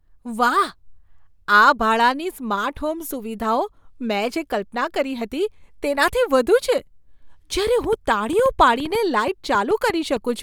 વાહ, આ ભાડાની સ્માર્ટ હોમ સુવિધાઓ મેં જે કલ્પના કરી હતી તેનાથી વધુ છે. જ્યારે હું તાળીઓ પાડીને લાઈટ ચાલુ કરી શકું